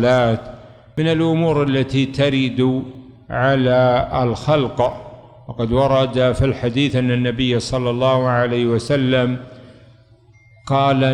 من الامور التي ترد على الخلق وقد ورد في الحديث أن النبي صلى الله عليه وسلم قال